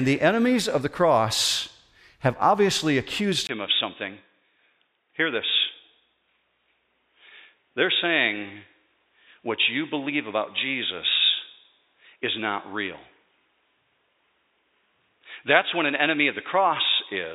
the enemies of the cross have obviously accused him of something, hear this. They're saying what you believe about Jesus is not real. That's when an enemy of the cross